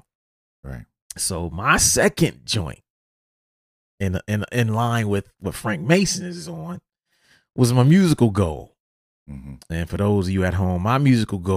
Right. So my second joint in in in line with what Frank Mason is on was my musical goal. Mm-hmm. And for those of you at home, my musical